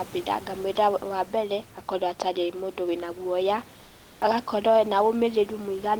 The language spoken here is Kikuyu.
gũthabĩra ngamwĩra, wa mbere akowro atarĩ mũndũ wiĩna guoya, agakowro ena ũmĩrĩru mũiganu